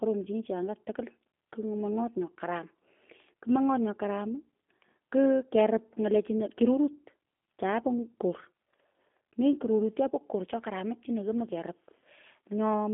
koromchiini, chi anga tukwul kumony mong’or nyo karam. Ku monyot nyo karam to kerup ny’ulechino, kirurut, chase po kor mi kirurut chopo kor cho koromach chino yomoi kerup nyu